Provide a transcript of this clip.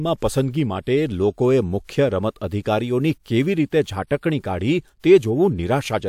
ટીમમાં પસંદગી માટે લોકોએ મુખ્ય રમત અધિકારીઓની કેવી રીતે ઝાટકણી કાઢી, તે જોવું નિરાશાજનક